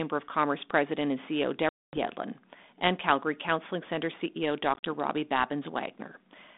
of Commerce President and CEO Deborah Yedlin and Calgary Counseling Center CEO Dr. Robbie Babins Wagner.